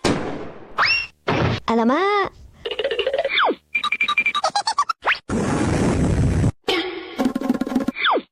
Alamak,